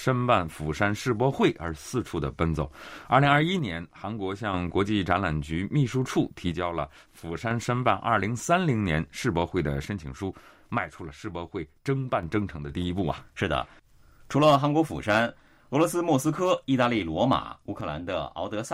申办釜山世博会而四处的奔走。二零二一年，韩国向国际展览局秘书处提交了釜山申办二零三零年世博会的申请书，迈出了世博会争办征程的第一步啊。是的，除了韩国釜山、俄罗斯莫斯科、意大利罗马、乌克兰的敖德萨、